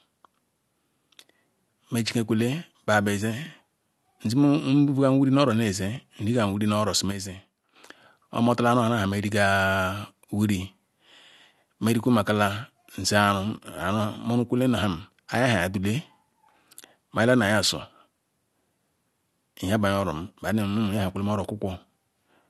nrijikwkwele ba bazi vugam wiri nu oro nezr nrigam wiwi nu oro zumze module ny aru ha mzrigawuri, mr rikwo makala hzi aru morukwzlnim nu lam aya madak mayala nu oyasu nau banaye oro buru yam rumum yakwelem orokukwo